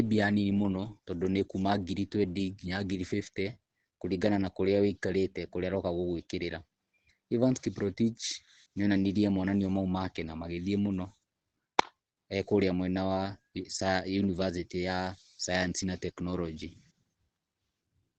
mbia nini múũo tondũnĩ kuuma ngiri twendi nginya ngiri fifty, kũringana na kũrĩa ũikarrĩte kũrĩa aroka kũgwĩkĩrĩra, Evans Kiprotich nĩonanirie monania make na aggĩthiĩ mũno ekũrĩa mwenya wa yunibasitĩ ya sayansi na tekinorojĩ .